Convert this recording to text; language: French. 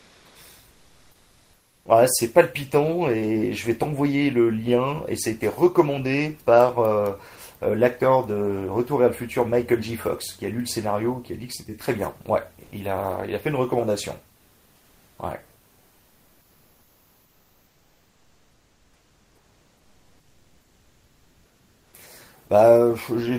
Ouais, c'est palpitant et je vais t'envoyer le lien. Et ça a été recommandé par euh, euh, l'acteur de Retour vers le futur, Michael J. Fox, qui a lu le scénario, qui a dit que c'était très bien. Ouais, il a, il a fait une recommandation. Ouais. Bah, je- j'ai